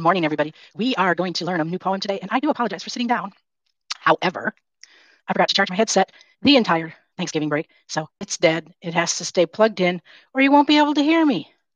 morning, everybody. We are going to learn a new poem today, and I do apologize for sitting down. However, I forgot to charge my headset the entire Thanksgiving break, so it's dead. It has to stay plugged in, or you won't be able to hear me.